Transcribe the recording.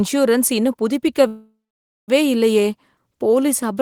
insurance இன்னும் புதுப்பிக்கவே இல்லையே, போலீஸ்